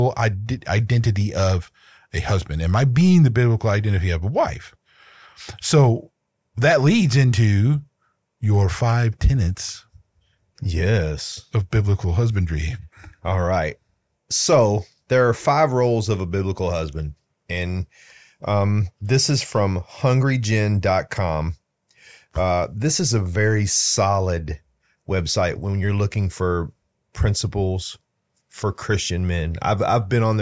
Id- identity of a husband am i being the biblical identity of a wife so that leads into your five tenets yes of biblical husbandry all right so there are five roles of a biblical husband. And um, this is from hungrygen.com. Uh, this is a very solid website when you're looking for principles for Christian men. I've, I've been on